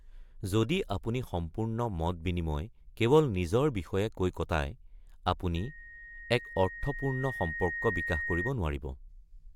যদি আপুনি সম্পূৰ্ণ মত বিনিময় কেৱল নিজৰ বিষয়ে কৈ কটায়, অপুনি এক অৰ্থপূৰ্ণ সম্পৰ্ক বিকাশ কৰিব নোৱাৰিব।